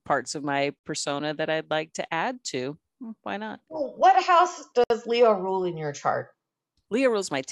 parts of my persona that I'd like to add to. Hmm, why not? Well, what house does Leo rule in your chart? Leo rules my